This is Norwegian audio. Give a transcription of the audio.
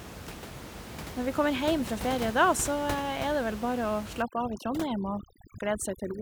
Når vi kommer heim fra ferie da, så er det vel bare å slappe av i Trondheim og glede seg til